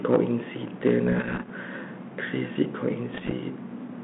coincident ah crazy coincident